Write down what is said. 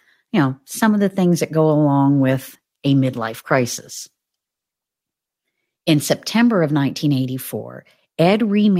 You know, some of the things that go along with a midlife crisis. In September of 1984, Ed remarried